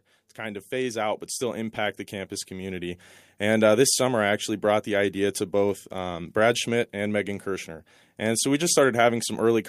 It's kind of phase out, but still impact the campus community. And uh, this summer, I actually brought the idea to both um, Brad Schmidt and Megan Kirschner. And so we just started having some early